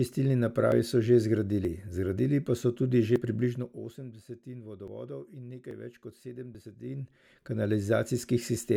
čistilni napravi so že zgradili, zgradili pa so tudi že približno osem desetin vodovodov in nekaj več kot sedem desetin kanalizacijskih sistemov.